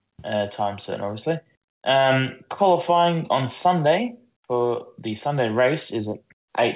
Uh, time certain, obviously. Um, qualifying on Sunday for the Sunday race is at